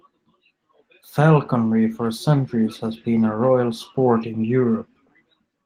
Falconry for centuries has been a royal sport in Europe.